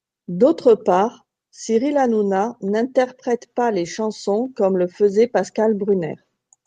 D'autre part, Cyril Hanouna n'interprète pas les chansons comme le faisait Pascal Brunner.